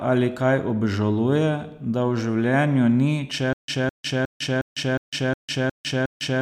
ali kaj obžaluje, da v življenju ni česa